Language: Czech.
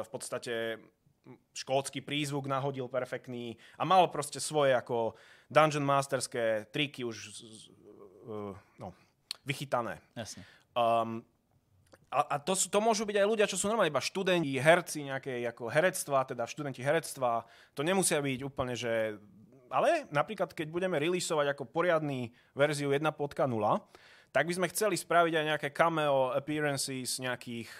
v podstate škótsky prízvuk nahodil perfektný a mal prostě svoje jako Dungeon Masterské triky už e, no, vychytané. Jasne. Um, a, a to, to môžu byť aj ľudia, čo sú normálne iba študenti, herci nejaké ako herectva, teda študenti herectva. To nemusia byť úplne, že... Ale napríklad, keď budeme releaseovať ako poriadný verziu 1.0, tak by sme chceli spraviť aj nejaké cameo appearances nejakých